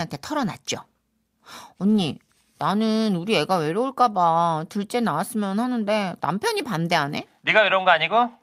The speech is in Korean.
털어놨죠. 언니, 나는 우리 애가 외로울까봐 둘째 나왔으면 하는데 남편이 반대하네? 네가 외로운 거 아니고?